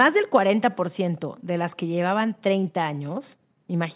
más del 40% de las que llevaban 30 años,